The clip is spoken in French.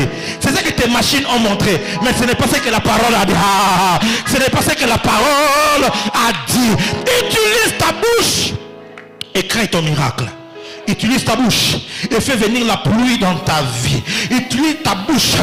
C'est ce que tes machines ont montré. Mais ce n'est pas ce que la parole a dit. Ah, ah, ce n'est pas ce que la parole a dit. Utilise ta bouche et crée ton miracle. Utilise ta bouche et fais venir la pluie dans ta vie. Utilise ta bouche